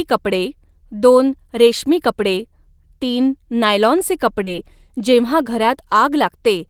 कपड़े दोन रेशमी कपड़े तीन नायलॉनचे कपडे जेव्हा घरात आग लागते